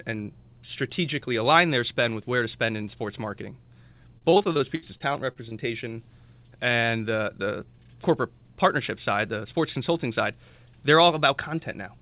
and strategically align their spend with where to spend in sports marketing. Both of those pieces, talent representation and the, the corporate partnership side, the sports consulting side, they're all about content now.